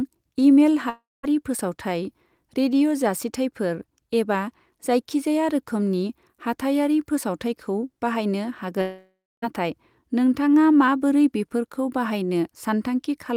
email हाथाइआरि फोसावथाइ, radio जासिथाइफोर, एबा जायखिजाया रोखोमनि हाथाइआरि फोसावथाइखौ बाहायनो हागोन, नाथाय नोंथाङा माबोरै बेफोरखौ बाहायनो सानथांखि